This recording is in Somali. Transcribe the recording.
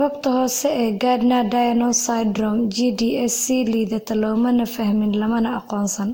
Sababta hoose ee Gardner Diamond syndrome (GDS) si liidata looma fahmin lamana aqoonsan.